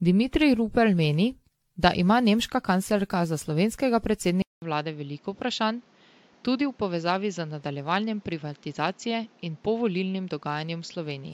Dimitrij Rupel meni, da ima nemška kanclerka za slovenskega predsednika vlade veliko vprašanj, tudi v povezavi z nadaljevanjem privatizacije in povolilnim dogajanjem v Sloveniji.